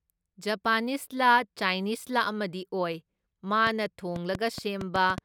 ꯖꯄꯥꯅꯤꯁꯂꯥ ꯆꯥꯏꯅꯤꯁꯂꯥ ꯑꯃꯗꯤ ꯑꯣꯏ, ꯃꯥꯅ ꯊꯣꯡꯂꯒ ꯁꯦꯝꯕ